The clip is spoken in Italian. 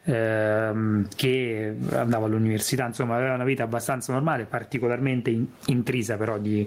ehm, che andava all'università, insomma aveva una vita abbastanza normale, particolarmente in- intrisa però di,